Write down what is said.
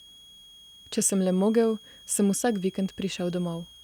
Če sem le mogel, sem vsak vikend prišel domov.